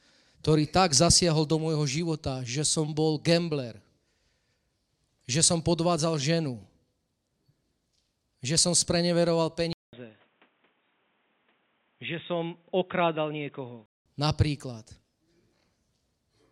ktorý tak zasiahol do môjho života, že som bol gambler, že som podvádzal ženu, že som spreneveroval peniaze, že som okrádal niekoho, napríklad.